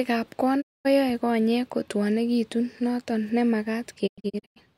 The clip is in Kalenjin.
an konda koyoe konyeek kotwonekitun noton nemagat kegereen